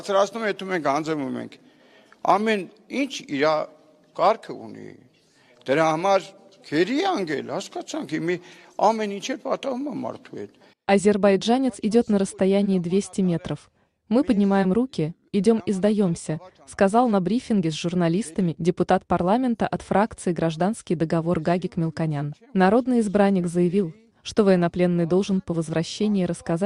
բարձրացնում է, դու մենք անձնում ենք։ Ամեն ինչ իր կարգը ունի։ Դրա համար քերի անգել, հասկացանք, իմի ամեն ինչ պատահում է մարդու հետ։ Азербайджанец идет на расстоянии 200 метров. Мы поднимаем руки, идем и сдаемся, сказал на брифинге с журналистами депутат парламента от фракции «Гражданский договор» Гагик Мелконян. Народный избранник заявил, что военнопленный должен по возвращении рассказать,